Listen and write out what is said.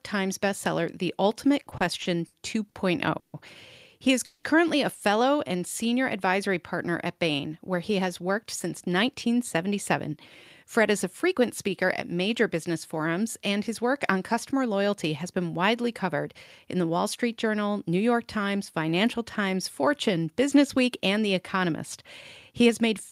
Times bestseller, The Ultimate Question 2.0. He is currently a fellow and senior advisory partner at Bain, where he has worked since 1977. Fred is a frequent speaker at major business forums, and his work on customer loyalty has been widely covered in the Wall Street Journal, New York Times, Financial Times, Fortune, Business Week, and The Economist. He has made